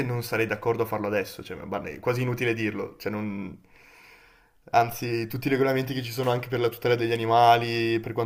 non sarei d'accordo a farlo adesso, cioè, ma guarda, è quasi inutile dirlo, cioè non... Anzi, tutti i regolamenti che ci sono anche per la tutela degli animali, per quanto